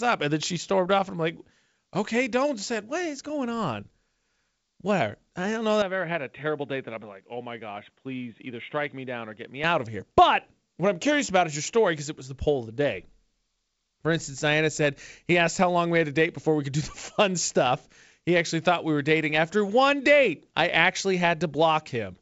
up. And then she stormed off. And I'm like, okay, don't set. What is going on? whatever. I don't know that I've ever had a terrible date that I've been like, oh my gosh, please either strike me down or get me out of here. But what I'm curious about is your story because it was the poll of the day. For instance, Diana said he asked how long we had to date before we could do the fun stuff. He actually thought we were dating. After one date, I actually had to block him.